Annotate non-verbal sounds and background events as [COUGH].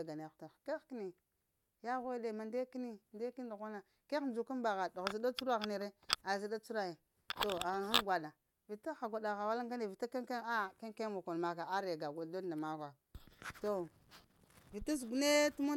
ga na yaghw tahaŋ kegh kəni, yaghweɗe mande kəni mande kəni ɗughwana, kəgh ndzukan mbagha ɗughwana, zəɗa cuhura ghini re a zəɗa kuhura yiŋ to? Ghaŋ? Han gwaɗa. Vita haha [NOISE] gwaɗa hawal ŋgane vita kəŋ-kəŋ? A kəŋ-kəŋa makon maka are ga gol dozl nda makwa. To vita zəgune t’ [NOISE] mon